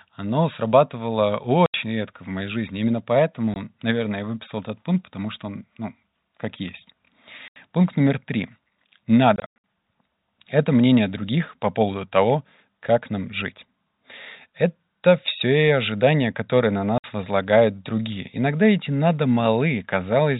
оно срабатывало очень редко в моей жизни. Именно поэтому, наверное, я выписал этот пункт, потому что он, ну, как есть. Пункт номер три. Надо. Это мнение других по поводу того, как нам жить. Это все и ожидания, которые на нас возлагают другие. Иногда эти «надо» малы, казалось